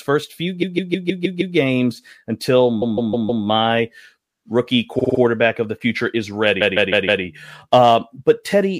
first few games until my rookie quarterback of the future is ready. Uh, but Teddy